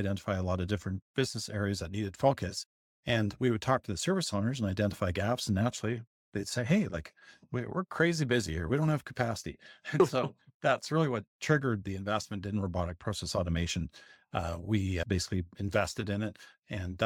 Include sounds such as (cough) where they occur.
identify a lot of different business areas that needed focus. And we would talk to the service owners and identify gaps. And naturally, they'd say, "Hey, like we, are crazy busy here. We don't have capacity." (laughs) And so (laughs) that's really what triggered the investment in robotic process automation. Uh, we uh, basically invested in it, and